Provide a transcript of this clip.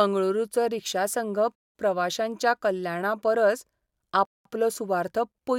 बंगळुरूचो रिक्षा संघ प्रवाशांच्या कल्याणा परस आपलो सुवार्थ